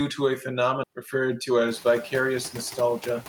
to a phenomenon referred to as vicarious nostalgia.